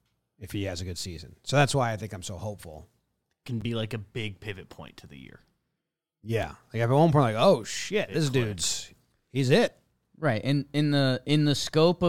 if he has a good season. So that's why I think I'm so hopeful. Can be like a big pivot point to the year. Yeah. Like at one point, like, oh shit, this dude's he's it. Right. In in the in the scope